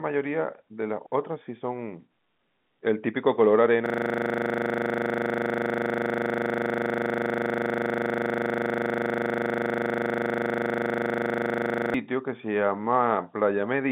mayoría de las otras sí son el típico color arena, sitio que se llama Playa